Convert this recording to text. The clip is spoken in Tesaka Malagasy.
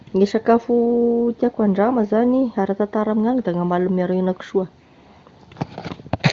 Gne sakafo tiako andrama zagny, araka tantara amignagny da ny amalogna miaro henakisoa.